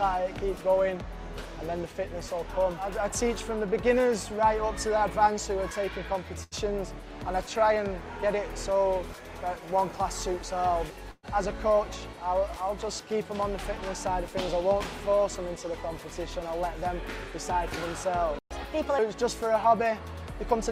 at it, keep going, and then the fitness will come. I, I teach from the beginners right up to the advanced who are taking competitions, and I try and get it so that one class suits all. As a coach, I'll, I'll just keep them on the fitness side of things. I won't force them into the competition. I'll let them decide for themselves. People who just for a hobby, they come to